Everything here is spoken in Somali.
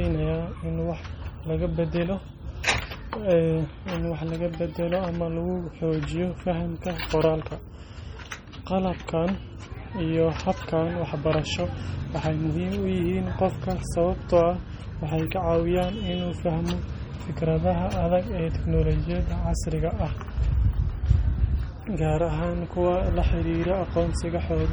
in wax laga beddelo ama lagu xoojiyo fahamka qoraalka. Qalabkan iyo habkan waxbarasho waxay muhiim u yihiin qofka sababtoo ah waxay ka caawinayaan inuu fahmo fikradaha adag ee tiknoolajiyada casriga ah, gaar ahaan kuwa la xiriira aqoonsiga xogaha